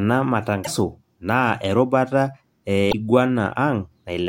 ena matangaso naa erubata ee nkiguana ang' nailepa